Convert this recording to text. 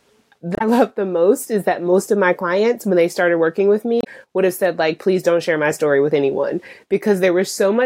the I love the most is that most of my clients, when they started working with me, would have said, like, please don't share my story with anyone because there was so much